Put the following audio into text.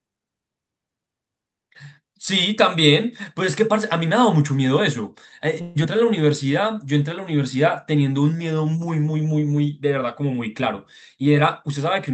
Sí, también. Pues es que, parce, a mí me ha dado mucho miedo eso. Eh, yo entré a la universidad, yo entré a la universidad teniendo un miedo muy, muy, muy, muy, de verdad, como muy claro. Y era, usted sabe que